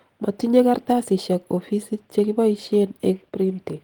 motinyei karatasishek ofisit che kiboisien eng printing